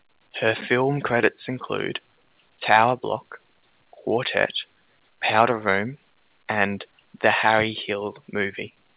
Her film credits include "Tower Block", "Quartet", "Powder Room" and "The Harry Hill Movie".